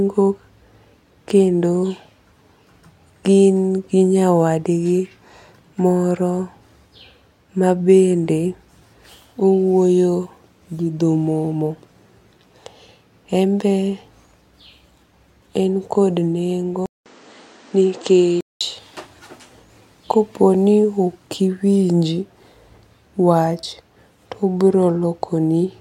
kendo gin gi nyawadgi moro mabende owuoyo gi dho momo. Enbe en kod nengo nikech kopo ni ok iwinji wach to obiro loko ni